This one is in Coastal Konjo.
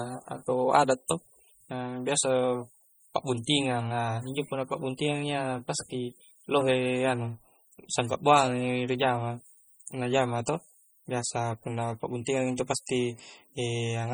atau adat toh, biasa pakbuntingang, injo punna pakbuntingang ia pasti lohe, anu sangkak buangang mi rijama na jama to, biasa punna pakbuntiangang intu pasti